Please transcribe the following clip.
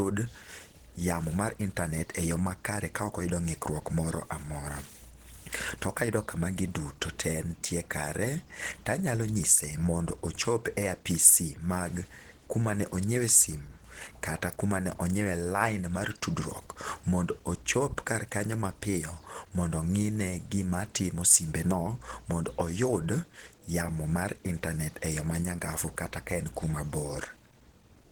yud yamo mar intanet e yoo makare ka ok oyudo ng'ikruok moro amora .To ka ayudo ka magi duto nie ekare anyalo ng'ise ni ochop e apise mag ku ma ne ong'iewo e simo kata ku ma ne ong'iewe lain mar tudruok mondo ochop kar kanyo ma piyo mondo ong'i ne gi ma timo simbe no mondo oyud yamo mar intanet ma nyang'afu kata ka en ku ma bor.